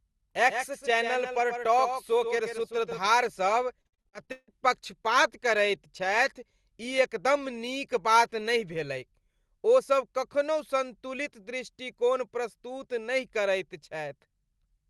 X channel पर talk show केर सूत्रधार सब कतेक पक्षपात करैत छथि, ई एकदम नीक बात नहि भेलैक। ओसब कखनहु सन्तुलित दृष्टिकोण प्रस्तुत नहि करैत छथि।